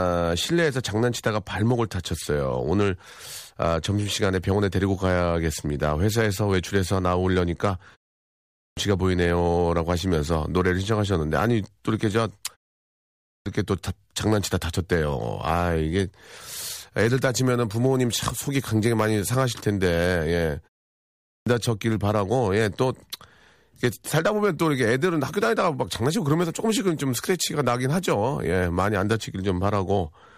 아, 실내에서 장난치다가 발목을 다쳤어요. 오늘 아, 점심시간에 병원에 데리고 가야겠습니다. 회사에서 외출해서 나오려니까 눈치가 보이네요라고 하시면서 노래를 신청하셨는데 아니 또 이렇게 저 이렇게 또 다, 장난치다 다쳤대요. 아 이게 애들 다치면은 부모님 속이 굉장히 많이 상하실 텐데 예. 다쳤기를 바라고 예또 이게 살다 보면 또 이렇게 애들은 학교 다니다가 막 장난치고 그러면서 조금씩은 좀 스크래치가 나긴 하죠. 예 많이 안 다치길 좀 바라고